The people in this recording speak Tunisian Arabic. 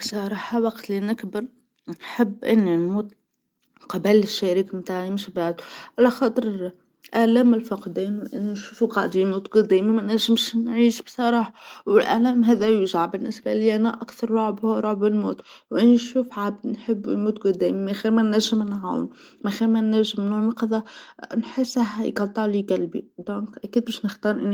بصراحه وقت اللي نكبر نحب أني نموت قبل الشريك متاعي مش بعدو، علاخاطر ألم الفقدان ما نجمش نعيشو بصراحه، والألم هذا يوجع بالنسبه ليا أنا أكثر رعب هو رعب الموت وأني نشوف عبد نحبو يموت قدامي من غير ما نجم نعاونو من غير ما نجم ننقذو نحس رح يقطعلي قلبي إذن أكيد باش نختار أني